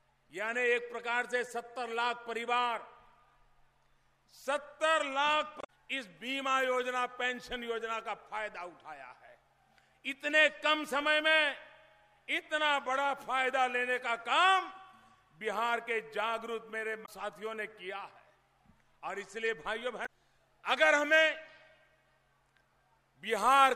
यानी एक प्रकार से सत्तर लाख परिवार सत्तर लाख इस बीमा योजना पेंशन योजना का फायदा उठाया है इतने कम समय में इतना बड़ा फायदा लेने का काम बिहार के जागरूक मेरे साथियों ने किया है और इसलिए भाइयों बहनों अगर हमें बिहार